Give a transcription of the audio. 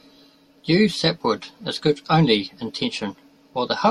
Yew sapwood is good only in tension, while the heartwood